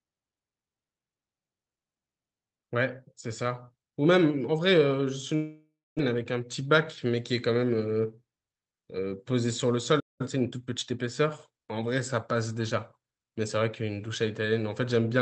Ouais, c'est ça. Ou même, en vrai, euh, juste une avec un petit bac, mais qui est quand même euh, euh, posé sur le sol, tu sais, une toute petite épaisseur. En vrai, ça passe déjà. Mais c'est vrai qu'une douche à l'italienne, en fait, j'aime bien